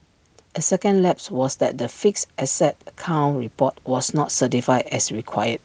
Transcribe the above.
A second lapse was that the fixed asset count report was not certified as required